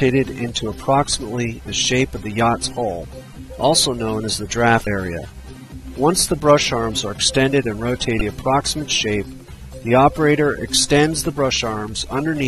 rotated into approximately the shape of the yacht's hull, also known as the draft area, once the brush arms are extended and rotated the approximate shape, the operator extends the brush arms underneath